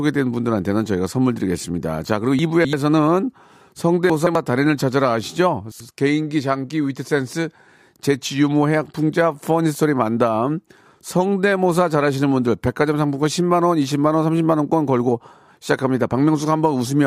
소개된 분들한테는 저희가 선물 드리겠습니다. 자, 그리고 2부에서는 성대모사 달인을 찾아라 아시죠? 개인기, 장기, 위트센스, 재치, 유머, 해약 풍자, 퍼니스토리 만담. 성대모사 잘하시는 분들 백화점 상품권 10만원, 20만원, 30만원권 걸고 시작합니다. 박명수가 한번 웃으면